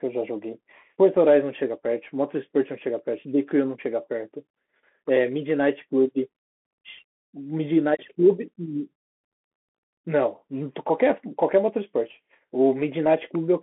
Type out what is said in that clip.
que eu já joguei. Forza Horizon não chega perto. Motorsport não chega perto. The Crew não chega perto. É, Midnight Club. Midnight Club. Não, não tô- qualquer, qualquer motorsport. O Midnight Club é o